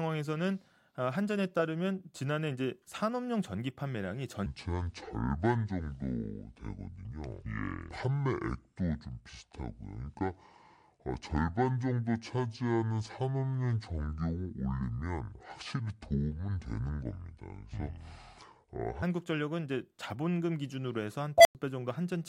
상황에서는 어, 한전에 따르면 지난해 이제 산업용 전기 판매량이 전체 한 절반 정도 되거든요. 예. 판매액도 좀 비슷하고요. 그러니까 어, 절반 정도 차지하는 산업용 전기용을 올리면 확실히 도움은 되는 겁니다. 그래서 음. 어, 한국전력은 이제 자본금 기준으로 해서 한 다섯 배 정도 한전채를